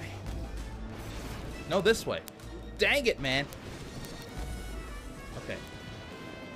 no, this way. Dang it, man! Okay.